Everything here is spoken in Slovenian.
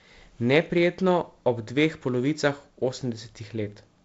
Neprijetno ob dveh polovicah osemdesetih let.